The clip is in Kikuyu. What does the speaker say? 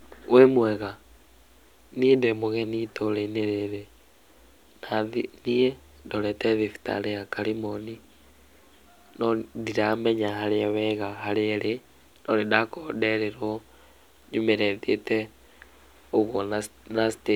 Wĩ mwega? Niĩ ndĩmũgeni itũra-inĩ rĩrĩ, hathi thiĩ ndorete thibitarĩ ya Karĩmoni, no ndiramenya harĩa wega harĩa ĩrĩ, no nĩndakorwo nderĩrwo nyumĩre thiĩte ũguo na na